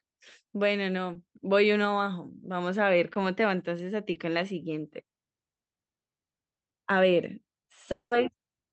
bueno, no. Voy uno abajo. Vamos a ver cómo te va entonces a ti con la siguiente. A ver, ¿sabes